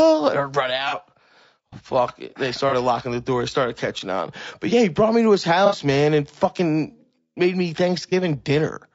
Well, I'd run out. Fuck it. They started locking the door. It started catching on. But yeah, he brought me to his house, man, and fucking made me Thanksgiving dinner.